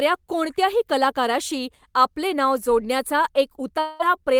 कोणत्याही कलाकाराशी आपले नाव जोडण्याचा एक उतावळा